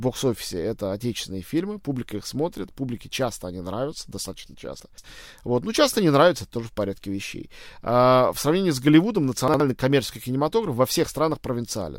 бокс-офисе это отечественные фильмы, публика их смотрит, публике часто они нравятся, достаточно часто. Вот. Ну, часто не нравятся, это тоже в порядке вещей. А, в сравнении с Голливудом национальный коммерческий кинематограф во всех странах провинциален.